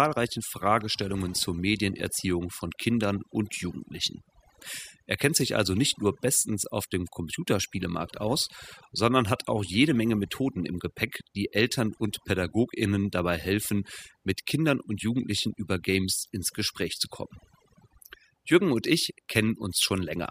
zahlreichen Fragestellungen zur Medienerziehung von Kindern und Jugendlichen. Er kennt sich also nicht nur bestens auf dem Computerspielemarkt aus, sondern hat auch jede Menge Methoden im Gepäck, die Eltern und PädagogInnen dabei helfen, mit Kindern und Jugendlichen über Games ins Gespräch zu kommen. Jürgen und ich kennen uns schon länger.